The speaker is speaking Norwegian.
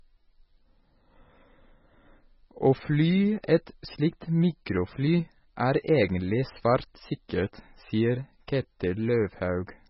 - Å fly et slikt mikrofly er egentlig svært sikkert , sier Ketil Løvhaug.